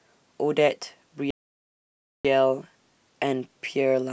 Odette Brielle and Pearline